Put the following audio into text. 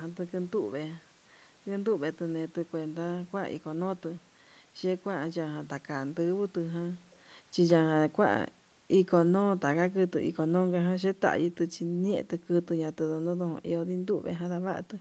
janduu, enduve enduve tuvete kué nda kua iko nutu xhekuan ya'a takanduu utuján chiya'a kuan ikono'o taka kutu iko nuu ndujan chiyaitu chí netukutu njun tundodon, iho ndinduve ngadavatu